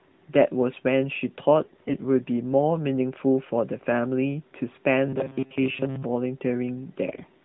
that was when she thought it would be more meaningful for the family to spend their vacation volunteering there